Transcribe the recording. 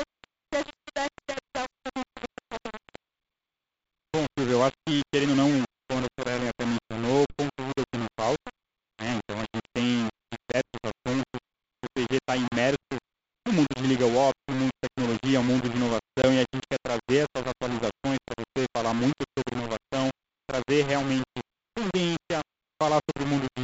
assim, se a gente pudesse idealizar, o que, que a gente pode pensar pela frente? Bom, Silvia, eu acho que, querendo ou não, como a doutora Ellen até mencionou, conteúdo é o que não falta. Né? Então, a gente tem diversos assuntos, o PG está imerso no mundo de legal ops, no mundo de tecnologia, no mundo de inovação, e a gente quer trazer essas atualizações para você, falar muito sobre inovação, trazer realmente tendência, falar sobre o mundo do